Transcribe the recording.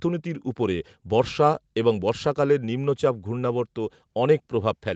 অর্থনীতির উপরে বর্ষা এবং বর্ষাকালের নিম্নচাপ ঘূর্ণাবর্ত অনেক প্রভাব ফেলে